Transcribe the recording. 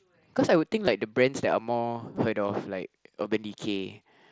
cause I would think like the brands that are more heard of like Urban-Decay